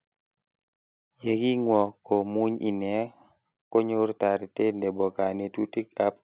Yekingwo komuny ine, konyor taratet nebo kanetutik ab